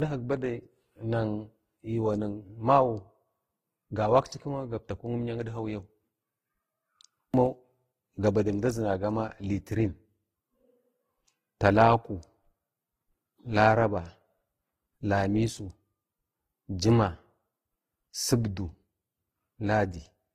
﻿Adkak badai nak iwanik amgu gawakchi kima gapatki əmyak idkau yau gabadai əmda zinaga ma Litirin, Talaku, Laraba, Lamisu, Jima, Sibdu, Ladi.